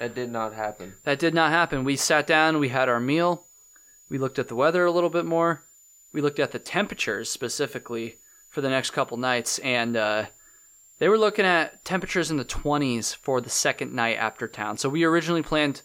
That did not happen. That did not happen. We sat down, we had our meal, we looked at the weather a little bit more, we looked at the temperatures specifically for the next couple nights, and uh, they were looking at temperatures in the 20s for the second night after town. So we originally planned